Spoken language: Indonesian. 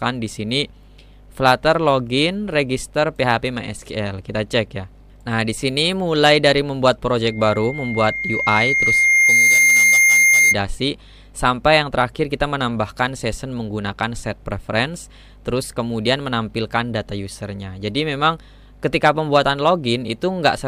di sini Flutter login register PHP MySQL. Kita cek ya. Nah, di sini mulai dari membuat project baru, membuat UI, terus kemudian menambahkan validasi sampai yang terakhir kita menambahkan session menggunakan set preference, terus kemudian menampilkan data usernya. Jadi memang ketika pembuatan login itu nggak